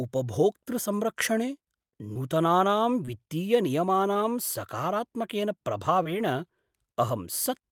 उपभोक्तृसंरक्षणे नूतनानां वित्तीयनियमानां सकारात्मकेन प्रभावेण अहं